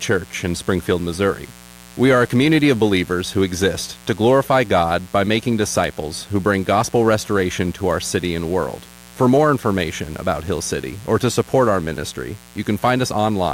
Church in Springfield, Missouri. We are a community of believers who exist to glorify God by making disciples who bring gospel restoration to our city and world. For more information about Hill City or to support our ministry, you can find us online